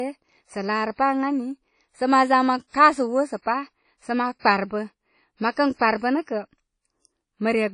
sə lad rə pa ən ani sə ma za ma kasə woo sə pā sə ma kparbə mə kə kparbə nə kə mə re